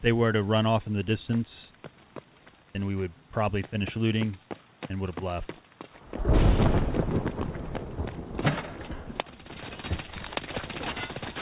they were to run off in the distance, then we would probably finish looting and would have left.